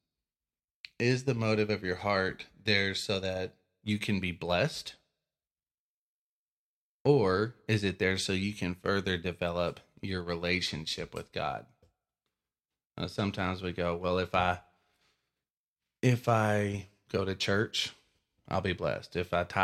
is the motive of your heart there so that you can be blessed? Or is it there so you can further develop your relationship with God? Now, sometimes we go, well, if I if I go to church, I'll be blessed. If I